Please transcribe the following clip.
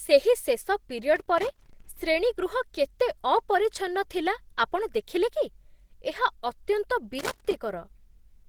ସେହି ଶେଷ ପିରିୟଡ୍ ପରେ ଶ୍ରେଣୀଗୃହ କେତେ ଅପରିଚ୍ଛନ୍ନ ଥିଲା, ଆପଣ ଦେଖିଲେ କି? ଏହା ଅତ୍ୟନ୍ତ ବିରକ୍ତିକର।